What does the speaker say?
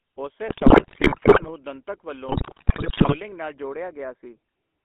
ਉਸੇ ਸਾਲ, ਥਿੰਫੂ ਨੂੰ ਦੰਤਕ ਵੱਲੋਂ ਫੁਏਂਸ਼ੋਲਿੰਗ ਨਾਲ ਜੋੜਿਆ ਗਿਆ ਸੀ।